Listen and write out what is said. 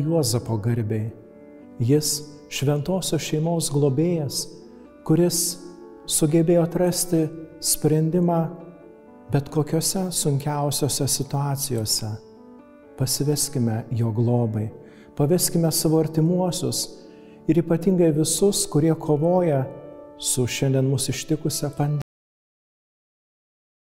Juozapo garbei. Jis šventosios šeimos globėjas, kuris sugebėjo atrasti sprendimą bet kokiuose sunkiausiose situacijose. Pasiveskime jo globai, paveskime savo artimuosius ir ypatingai visus, kurie kovoja su šiandien mūsų ištikusią pandemiją, greičiau